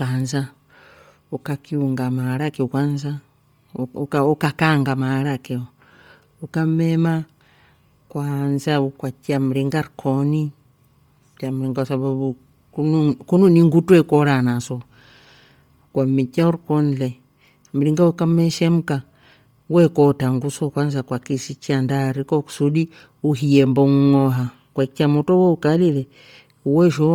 ansa ukakiunga maaraki kwansa. uka- kaanga maaraki oh ukamme maa kwaansa u kwaichya mringa rikoni kwa sababu kunu ni ngu trwe kora naso. kwammechiya oh rikoni le mringa ukamme shemka we kootra ngu so kwansa kwakishichya ndaariko ksudi uhiye mbong'oha kwaichya motro wo ukali le weshoongua